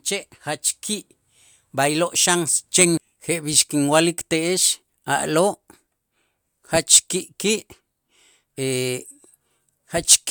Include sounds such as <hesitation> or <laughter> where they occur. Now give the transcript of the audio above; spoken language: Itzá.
jach ki', b'aylo' xan chen jeb'ix kinwa'lik te'ex a'lo' jach ki' ki' <hesitation> jach